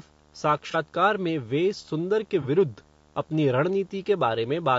साक्षात्कार में वे, सुंदर के विरूद्ध, अपनी रणनीति के बारे में बात